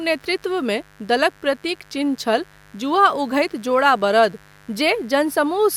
नेतृत्वमे दलक प्रतीक चिन्ह छल 'जुआ उघैत जोड़ा बड़द' जे जनसमूहसँ